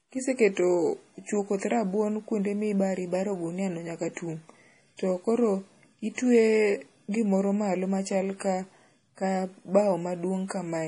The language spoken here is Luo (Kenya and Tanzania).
kisechuo koth rabuon kuonde mibaro baro ogunia nyaka tung, to koro itweye gimaro malo machal ka bao maduong' kamae,